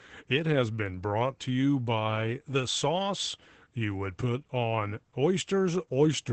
it has been brought to you by the sauce you would put on oysters, oysters,